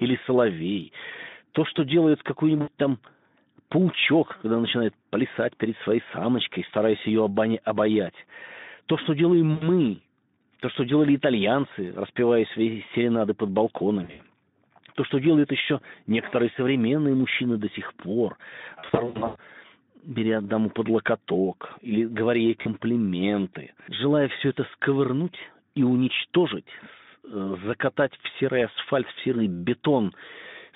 или соловей, то, что делает какой-нибудь там паучок, когда начинает плясать перед своей самочкой, стараясь ее обани обаять. То, что делаем мы, то, что делали итальянцы, распевая свои серенады под балконами. То, что делают еще некоторые современные мужчины до сих пор, осторожно беря даму под локоток или говоря ей комплименты, желая все это сковырнуть и уничтожить, э, закатать в серый асфальт, в серый бетон